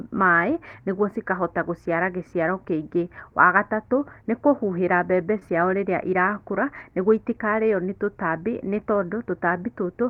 maĩ nĩguo cikahota gũciara gĩciaro kĩingĩ. Wa gatatũ, nĩ kũhuhĩra mbembe ciao rĩrĩa irakũra nĩguo itikarĩo nĩ tũtambĩ nĩtondũ tũtambi tũtũ